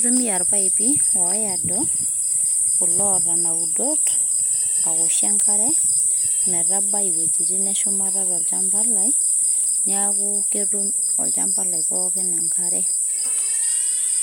Aitumia irpaipi oodo oota ina udot aoshie enkare metabai iwuejitin eshumata tolchamba lai neeku ketum olchamba lai pookin enkare.